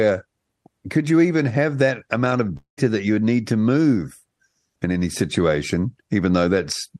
where could you even have that amount of data that you would need to move in any situation, even though that's